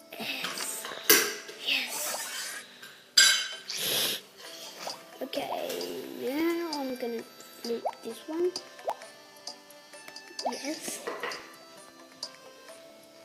Yes. Yes. Okay, now I'm gonna flip this one this.